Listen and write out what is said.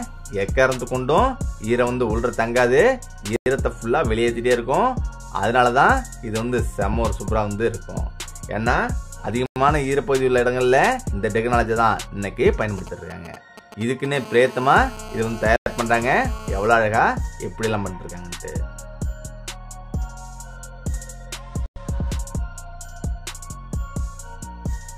எக்காரத்து கொண்டும் ஈரம் வந்து உள்ள தங்காது ஈரத்தை ஃபுல்லாக வெளியேற்றிட்டே இருக்கும் அதனால தான் இது வந்து செம்ம ஒரு சூப்பராக வந்து இருக்கும் ஏன்னா அதிகமான ஈரப்பகுதி உள்ள இடங்களில் இந்த டெக்னாலஜி தான் இன்னைக்கு பயன்படுத்திருக்காங்க இதுக்குன்னே பிரேத்தமாக இது வந்து தயார் பண்ணுறாங்க எவ்வளோ அழகாக எப்படிலாம் பண்ணிட்டுருக்காங்கன்ட்டு